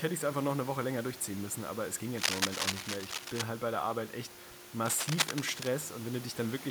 hätte ich es einfach noch eine Woche länger durchziehen müssen, aber es ging jetzt im Moment auch nicht mehr. Ich bin halt bei der Arbeit echt massiv im Stress und wenn du dich dann wirklich